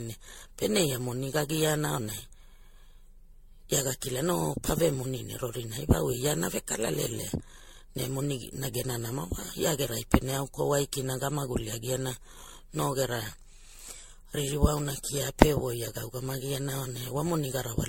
ne pene ia moni ga giana auna ia ha kilana o pave moni ne rorinai wa au eia anave kala lelea ne moni gena nama wa ia gerai pene au kwaua aikina ga maguli agiana no gera ririwa ama kia pe voia ga ugamagiana aunai wa moni ga